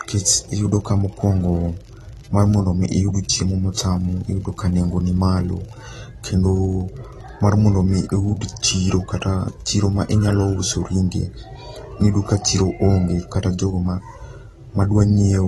Kech iyudo ka mokwongo mar mondo mi iyud chiemo mochamo iyudo ka nengo ni malo, kendo mar mondo mi iyud chiro kata chiro ma inyalo uso ringe. Iyudo ka chiro onge kata jogo ma madwa nyiewo,